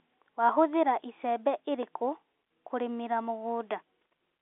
Wahũthĩra icembe irĩkũ kũrĩmĩra mũgũnda.